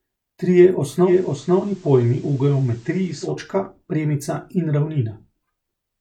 Trije osnovni pojmi v geometriji so točka, premica in ravnina.